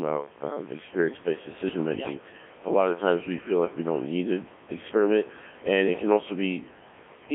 about um, experience-based decision making yeah. a lot of times we feel like we don't need an experiment and it can also be